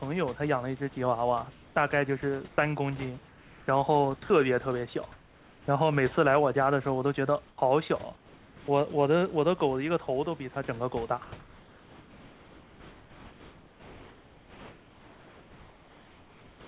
朋友，他养了一只吉娃娃，大概就是三公斤，然后特别特别小，然后每次来我家的时候，我都觉得好小啊。我我的我的狗的一个头都比它整个狗大，